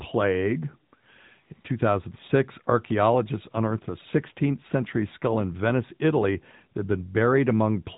plague. In 2006, archaeologists unearthed a 16th century skull in Venice, Italy, that had been buried among